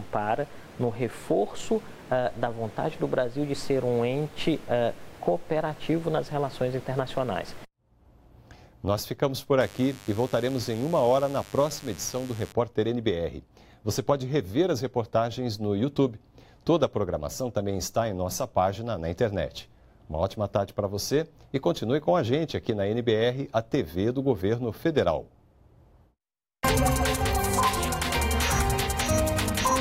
ampara no reforço uh, da vontade do Brasil de ser um ente uh, cooperativo nas relações internacionais. Nós ficamos por aqui e voltaremos em uma hora na próxima edição do Repórter NBR. Você pode rever as reportagens no YouTube. Toda a programação também está em nossa página na internet. Uma ótima tarde para você e continue com a gente aqui na NBR, a TV do Governo Federal.